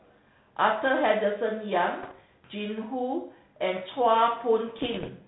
Arthur Henderson Young Jing Hu and Chua Phung Kim